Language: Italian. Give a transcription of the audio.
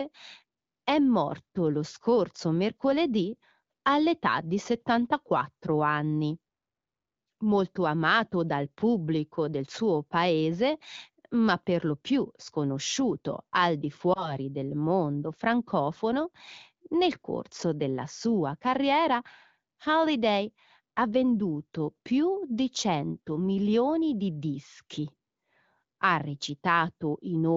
è morto lo scorso mercoledì all'età di 74 anni. Molto amato dal pubblico del suo paese, ma per lo più sconosciuto al di fuori del mondo francofono, nel corso della sua carriera, Halliday ha venduto più di 100 milioni di dischi. Ha recitato in